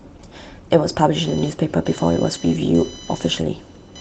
IT was published in the newspaper before IT was revealed officially